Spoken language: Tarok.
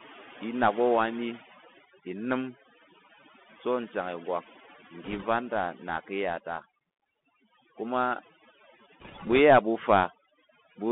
inan u wan yi i nim so chan i. gwak i ga van ta na ka ya ta kuma bu inya bu fa bu